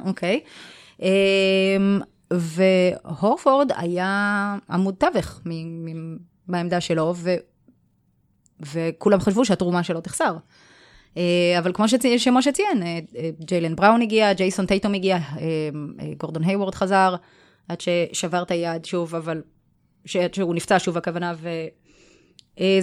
אוקיי. אמ, והורפורד היה עמוד תווך בעמדה שלו, ו... וכולם חשבו שהתרומה שלו תחסר. אה, אבל כמו שמשה ציין, אה, אה, ג'יילן בראון הגיע, ג'ייסון טייטום הגיע, גורדון היוורד חזר, עד ששבר את היד שוב, אבל שעד שהוא נפצע שוב הכוונה, וזהו,